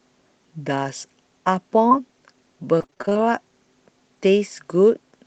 Does Apom Berkuah Taste Good